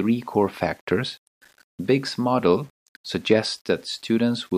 three core factors, Biggs' model suggests that students